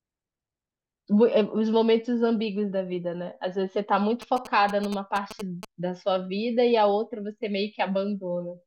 Bu- eh, os momentos ambíguos da vida, né? Às vezes você tá muito focada numa parte da sua vida e a outra você meio que abandona, assim.